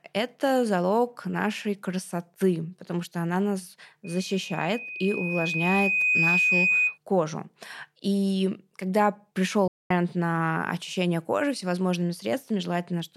это залог нашей красоты, потому что она нас защищает и увлажняет нашу кожу. И когда пришел тренд на очищение кожи всевозможными средствами, желательно,